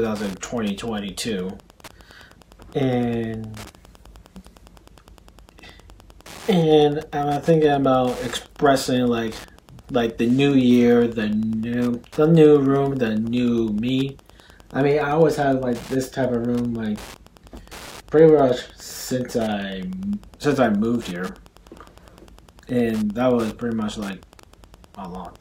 2022, and and I'm thinking about expressing like like the new year, the new the new room, the new me. I mean, I always had like this type of room like pretty much since I since I moved here. And that was pretty much like a long